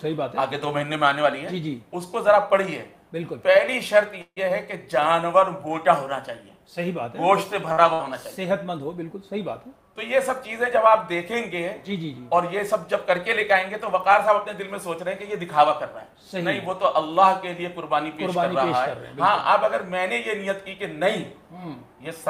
صحیح بات آگے دو مہینے میں آنے والی ہے جی، اس کو ذرا پڑھیے بالکل پہلی شرط یہ ہے کہ جانور گوٹا ہونا چاہیے صحیح بات ہے گوشت سے بھرا ہوا ہونا چاہیے صحت مند ہو بالکل صحیح بات ہے تو یہ سب چیزیں جب آپ دیکھیں گے جی جی جی اور یہ سب جب کر کے لے کے آئیں گے تو وقار صاحب اپنے دل میں سوچ رہے ہیں کہ یہ دکھاوا کر رہا ہے صحیح نہیں وہ تو اللہ کے لیے قربانی پیش کر رہا ہے ہاں اب اگر میں نے یہ نیت کی کہ نہیں یہ